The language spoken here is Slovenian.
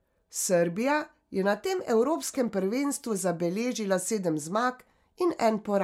Srbija je na tem evropskem prvenstvu zabeležila sedem zmag in en